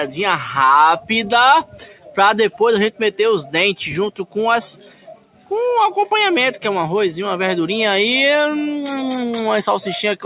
grelhadinha rápida, pra depois a gente meter os dentes junto com as com acompanhamento, que é um arrozinho, uma verdurinha aí, hum, uma salsichinha que